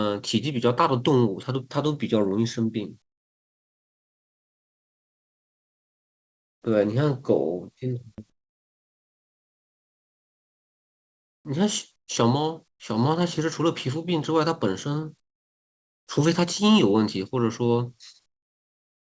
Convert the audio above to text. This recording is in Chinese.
体积比较大的动物，它都它都比较容易生病。对，你看狗，经你看小小猫，小猫它其实除了皮肤病之外，它本身，除非它基因有问题，或者说